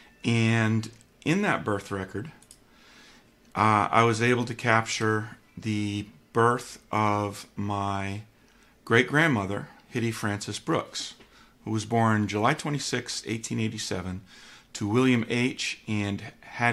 And in that birth record, uh, I was able to capture the birth of my great grandmother, Hitty Frances Brooks, who was born July 26, 1887, to William H. and Hattie